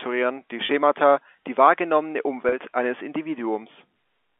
strukturieren die Schemata die wahrgenommene Umwelt eines Individuums.